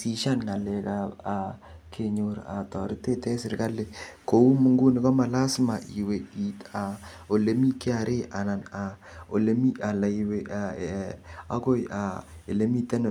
ng'alek ab kenyor toretet en serkalit, kou nguni komalazima iwe it ole mi KRA, ala agoi ele miten